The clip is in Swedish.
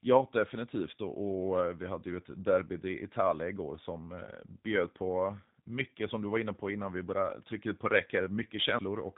Ja, definitivt. Och, och eh, vi hade ju ett derby i Italia igår som eh, bjöd på mycket som du var inne på innan vi började trycka på räcker, mycket känslor och